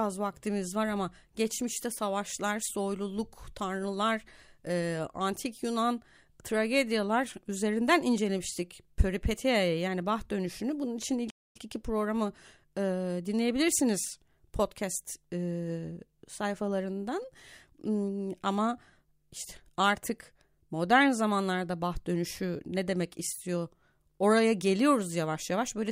az vaktimiz var ama geçmişte savaşlar, soyluluk, tanrılar, e, antik Yunan tragedyalar üzerinden incelemiştik. Peripetia'yı yani baht dönüşünü bunun için ilk iki programı e, dinleyebilirsiniz podcast e, sayfalarından hmm, ama işte artık modern zamanlarda bah dönüşü ne demek istiyor oraya geliyoruz yavaş yavaş böyle